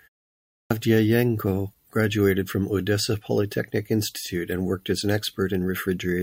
Avdyeyenko graduated from Odessa Polytechnic Institute and worked as an expert in refrigerating